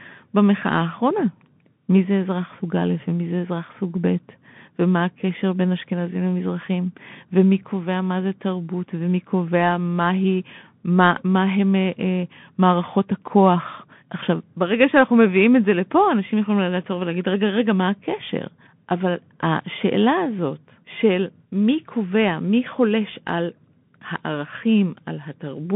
במחאה האחרונה. מי זה אזרח סוג א' ומי זה אזרח סוג ב', ומה הקשר בין אשכנזים למזרחים, ומי קובע מה זה תרבות, ומי קובע מה היא, מה, מה הם אה, אה, מערכות הכוח. עכשיו, ברגע שאנחנו מביאים את זה לפה, אנשים יכולים לעצור ולהגיד, רגע, רגע, מה הקשר? אבל השאלה הזאת של מי קובע, מי חולש על הערכים, על התרבות,